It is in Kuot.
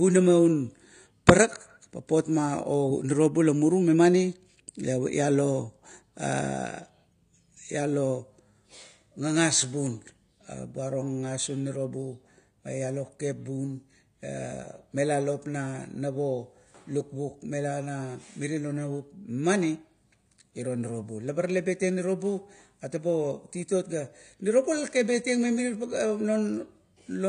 bunama umm parak, papot ma nirobu la muru, memani la ialo, ialo gagas bu buaro gagas un nirobu, la ialo kekep bun, emela lop na nap o lukbuk mela na mirie lon navup, memani iro nirobui. La ma tale betieng nirobu atabo titot, nirobu la maset betiang me mirie